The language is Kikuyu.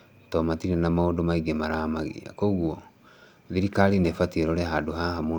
tondũ matirĩ na maũndũ maingĩ maramagia. Koguo thirikari nĩ ĩbatiĩ ĩrore handũ haha mũno,